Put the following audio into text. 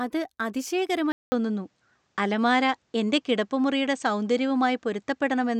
അത് അതിശയകരമായി തോന്നുന്നു! അലമാര എന്‍റെ കിടപ്പുമുറിയുടെ സൗന്ദര്യവുമായി പൊരുത്തപ്പെടണമെന്ന്